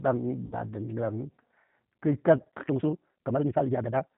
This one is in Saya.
ɗaŋ ba dən ɗaŋ kə kad tluŋsə kamar misali gya gada